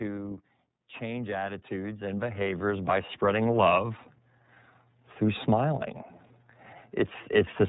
to change attitudes and behaviors by spreading love through smiling. It's, it's the